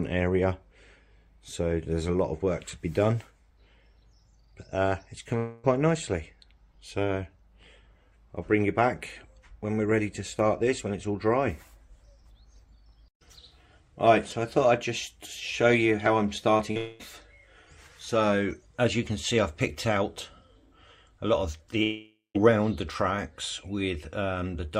area. So there's a lot of work to be done. But, uh, it's coming quite nicely. So I'll bring you back when we're ready to start this, when it's all dry. Alright, so I thought I'd just show you how I'm starting off. So as you can see, I've picked out a lot of the around the tracks with um, the